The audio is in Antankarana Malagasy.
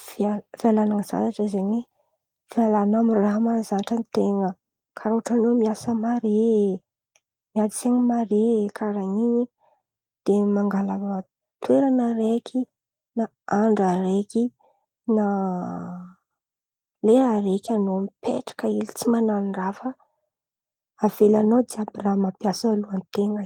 Fia-fialan̈ana sasatra zen̈y fialan̈a amy raha mahazatra an-ten̈a, karàha ohatra oe miasa mare, miady sain̈a mare, karàha in̈y zen̈y de mangala raha toeran̈a raiky, ma- andra raiky na lera raiky an̈ao mipetraka hely tsy man̈ano raha fa avelan̈ao jiàby raha mampiasa lôha an-ten̈a